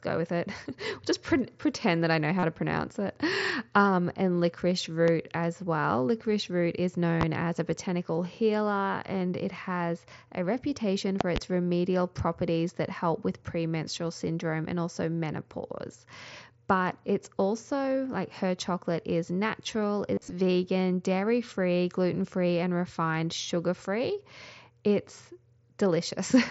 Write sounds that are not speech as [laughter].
go with it. [laughs] Just pre- pretend that I know how to pronounce it. Um, and licorice root as well. Licorice root is known as a botanical healer and it has a reputation for its remedial properties that help with premenstrual syndrome and also menopause but it's also like her chocolate is natural, it's vegan, dairy free, gluten free, and refined sugar free. It's delicious. [laughs]